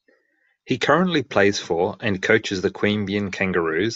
He currently plays for and coaches the Queanbeyan Kangaroos